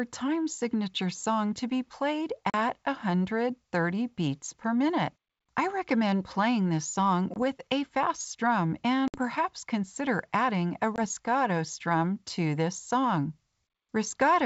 time signature song to be played at 130 beats per minute. I recommend playing this song with a fast strum and perhaps consider adding a rascato strum to this song. Riscato